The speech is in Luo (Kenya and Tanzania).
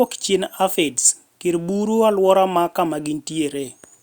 isduoki chien afids kir buru aluora ma kuma gin tiere